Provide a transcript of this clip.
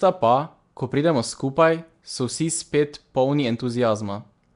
pa, ko pridemo skupaj, so vsi spet polni entuziazma.